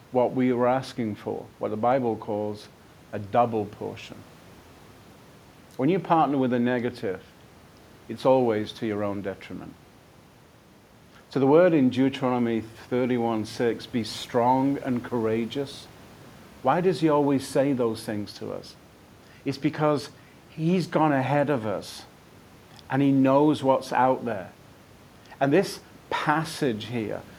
what we were asking for, what the Bible calls a double portion. When you partner with a negative, it's always to your own detriment. So the word in Deuteronomy thirty-one six, be strong and courageous. Why does he always say those things to us? It's because he's gone ahead of us and he knows what's out there. And this passage here